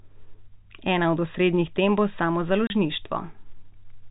Ena od osrednjih tem bo samozaložništvo.